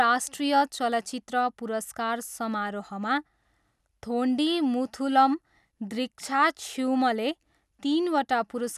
राष्ट्रिय चलचित्र पुरस्कार समारोहमा थोन्डिमुथलम द्रिक्षाक्ष्युमले तिनवटा पुरस्कार